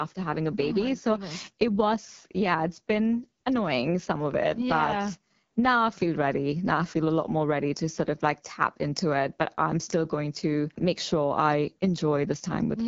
after having a baby. Oh so goodness. it was, yeah, it's been annoying, some of it, yeah. but now I feel ready. Now I feel a lot more ready to sort of like tap into it, but I'm still going to make sure I enjoy this time with her.